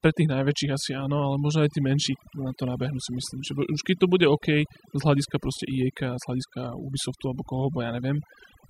pre tých najväčších asi áno, ale možno aj tí menší na to nabehnú si myslím. Že už keď to bude OK z hľadiska proste EA, z hľadiska Ubisoftu alebo koho, bo ja neviem,